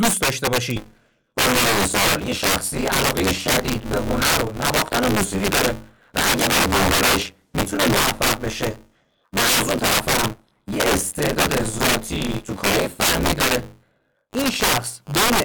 دوست داشته باشید به عنوان مثال یه شخصی علاقه شدید به هنر و نواختن موسیقی داره و اگه بره دنبالش میتونه موفق بشه و از اون طرفم یه استعداد ذاتی تو کارهای فنی داره این شخص بین